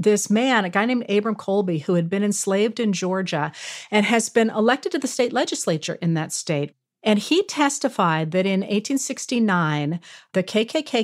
this man, a guy named Abram Colby, who had been enslaved in Georgia and has been elected to the state legislature in that state, and he testified that in 1869, the KKK